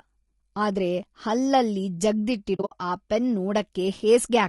ಆದ್ರೆ ಹಲ್ಲಲ್‌ ಜಗ್ದಿಟ್ಟಿರೋ ಆ ಪೆನ್‌ ನೋಡಕ್ಕೇ ಹೇಸ್ಗೆ